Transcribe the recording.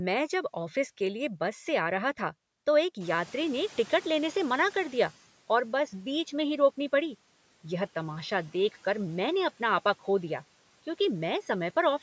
मैं जब ऑफिस के लिए बस से आ रहा था, तो एक यात्री ने टिकट लेने से मना कर दिया और बस बीच में ही रोकनी पड़ी। यह तमाशा देखकर मैंने अपना आपा खो दिया, क्योंकि मैं समय पर ऑफिस